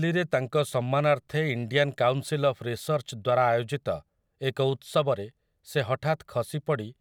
ଦିଲ୍ଲୀରେ ତାଙ୍କ ସମ୍ମାନାର୍ଥେ ଇଣ୍ଡିଆନ୍ କାଉନ୍ସିଲ୍ ଅଫ୍ ରିସର୍ଚ୍ଚଦ୍ୱାରା ଆଯୋଜିତ ଏକ ଉତ୍ସବରେ ସେ ହଠାତ ଖସି ପଡ଼ି